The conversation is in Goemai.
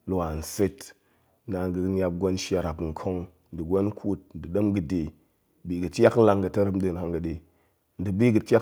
lwa nset, naan ga̱ga̱ niap gwen sharap nkong nda̱ gwen ƙut, nda̱ nem ga̱de bi ga̱ tiaklang ga̱ terep nɗin hanga̱ɗe, nda̱ bi ga̱